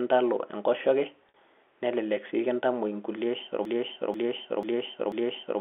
kintalo enkoshoke, nelelek si kintamoi nkulie rubat